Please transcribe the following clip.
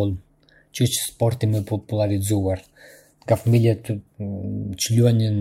që është sporti më i popullarizuar. Nga fëmijët që luajnë